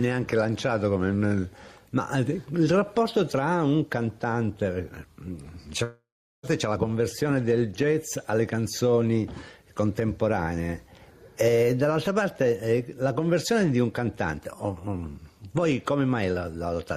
neanche lanciato come. Ma eh, il rapporto tra un cantante, diciamo parte c'è la conversione del jazz alle canzoni contemporanee, e dall'altra parte eh, la conversione di un cantante, o, poi come mai la, la lottare?